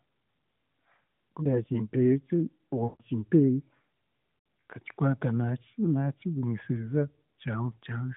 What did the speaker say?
ku yankimpiire ki owakimpei, nkakikwata naaki naakigumisiriza kya- kya-